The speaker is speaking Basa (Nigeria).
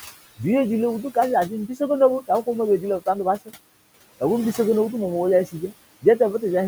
biyajilo bu do zha ji bias gono bu du ta yashe buyojilo bu butadu bas hi. Abu bi sagani bu du bizha ba kuba ma uma ma ba zha ya ishiji ijita butu zha bah